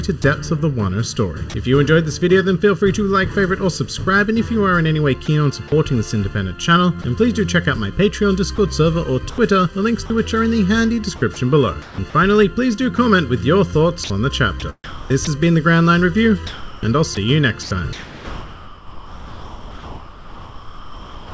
depths of the Wano story. If you enjoyed this video, then feel free to like, favorite, or subscribe, and if you are in any way keen on supporting this independent channel, then please do check out my Patreon, Discord server, or Twitter, the links to which are in the handy description below. And finally, please do comment with your thoughts on the chapter. This has been the Grand Line Review, and I'll see you next time.